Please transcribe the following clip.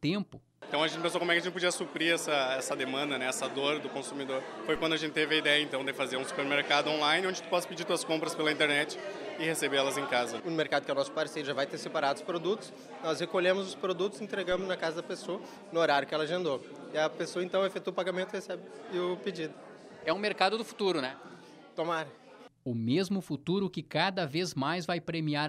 tempo. Então a gente pensou como é que a gente podia suprir essa, essa demanda, né, essa dor do consumidor. Foi quando a gente teve a ideia então de fazer um supermercado online onde tu possa pedir tuas compras pela internet e recebê-las em casa. No mercado que é o nosso parceiro já vai ter separados produtos, nós recolhemos os produtos e entregamos na casa da pessoa no horário que ela agendou. E a pessoa então efetua o pagamento e recebe o pedido. É um mercado do futuro, né? Tomara. O mesmo futuro que cada vez mais vai premiar